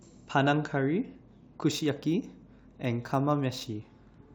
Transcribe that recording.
Panang Curry Kushiyaki and Kamameshi